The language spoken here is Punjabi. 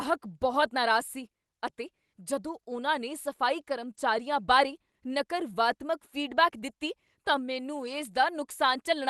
ਗ੍ਰਾਹਕ ਬਹੁਤ ਨਾਰਾਜ਼ ਸੀ ਅਤੇ ਜਦੋਂ ਉਨ੍ਹਾਂ ਨੇ ਸਫ਼ਾਈ ਕਰਮਚਾਰੀਆਂ ਬਾਰੇ ਨਕਰਵਾਤਮਕ ਫੀਡਬੈਕ ਦਿੱਤੀ ਤਾਂ ਮੈਨੂੰ ਇਸ ਦਾ ਨੁਕਸਾਨ ਝੱਲਣਾ